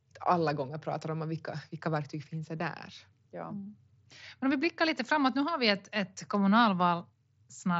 alla gånger pratar om. Och vilka, vilka verktyg finns det där? Ja. Mm. Men om vi blickar lite framåt. Nu har vi ett, ett kommunalval snart